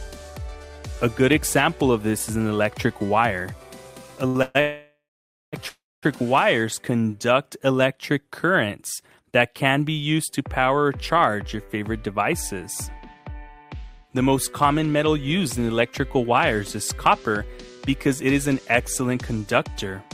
A good example of this is an electric wire. Electric wires conduct electric currents that can be used to power or charge your favorite devices. The most common metal used in electrical wires is copper because it is an excellent conductor.